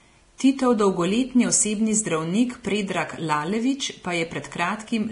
Titov dolgoletni osebni zdravnik Predrag Lalević pa je pred kratkim